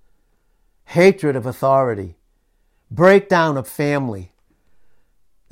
hatred of authority, breakdown of family.